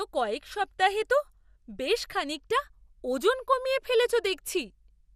কয়েক সপ্তাহে তো বেশ খানিকটা ওজন কমিয়ে ফেলেছো দেখছি!